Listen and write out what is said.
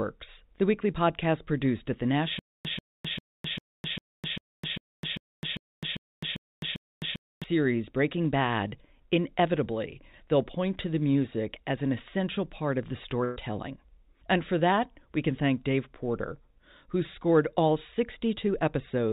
Artworks, the weekly podcast produced at the National series Breaking Bad, inevitably they'll point to the music as an essential part of the storytelling. And for that, we can thank Dave Porter, who scored all 62 episodes,